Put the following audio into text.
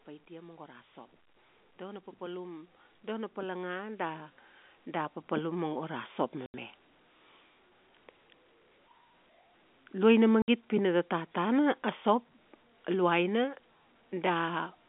paitia ma go ra sop. Do na papalum, do na palanga da, da papalum ma go ra sop mame. Luaina magit pina tata tana, a sop, a luaina, da